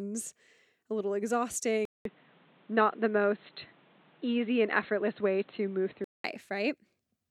a little exhausting, not the most easy and effortless way to move through life, right?